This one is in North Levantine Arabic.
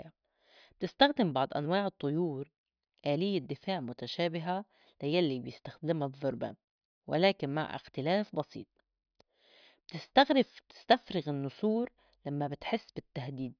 بتستخدم بعض أنواع الطيور آليّة دفاع مُتشابهة لا يلّي بيستخدما الظربان ولكن مع إختلاف بسيط بتستغرف- بتستفرغ النّسور لمّا بتحس بالتّهديد